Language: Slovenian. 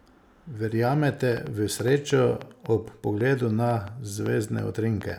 Verjamete v srečo ob pogledu na zvezdne utrinke?